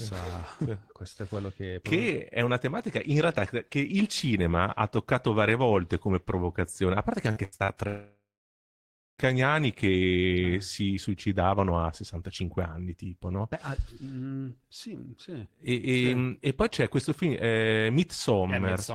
sì. questo è quello che, è, che è una tematica in realtà che il cinema ha toccato varie volte come provocazione a parte che anche Star Trek vulcaniani che ah. si suicidavano a 65 anni tipo no? Beh, a, ah, mh, mm, sì, sì e, sì. Mm, e, poi c'è questo film, eh, Midsommar, eh, Midsommar,